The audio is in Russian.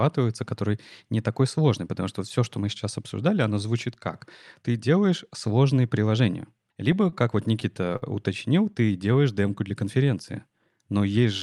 разрабатывается, который не такой сложный, потому что все, что мы сейчас обсуждали, оно звучит как? Ты делаешь сложные приложения. Либо, как вот Никита уточнил, ты делаешь демку для конференции. Но есть